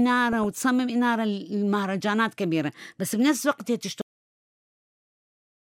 اناره وتصمم اناره المهرجانات كبيره بس بنفس الوقت هي تشتغل